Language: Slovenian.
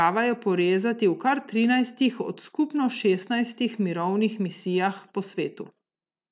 porezati v kar trinajstih od skupno šestnajstih mirovnih misijah po svetu.